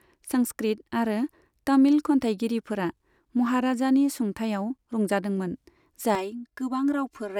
संस्कृत आरो तमिल खन्थायगिरिफोरा महाराजानि सुंथाइयाव रंजादों मोन, जाय गोबां रावफोर